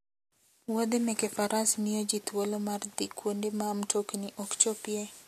Wuodhe meke faras miyo ji thuolo mar dhi kuonde ma mtokni ok chopie.